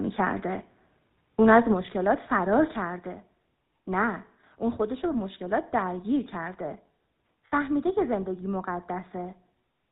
کرده اون از مشکلات فرار کرده نه اون خودش رو به مشکلات درگیر کرده فهمیده که زندگی مقدسه